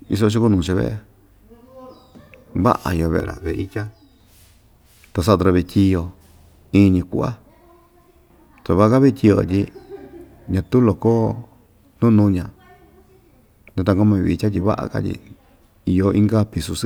iso chakunu cha'a ve'e va'a iyo ve'e‑ra ve'e itya ta sa'a tuku‑ra ve'e tyiyo iin‑ñi ku'va ta va'a‑ka ve'e tyiyo tyi ñatu loko nu nuña tyi va'a‑ka tyi iyo inka pisu